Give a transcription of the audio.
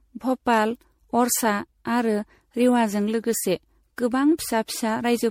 भ'पाल, अरछा आरो रेवाजों लोगोसे गोबां फिसा फिसा रायजोफोर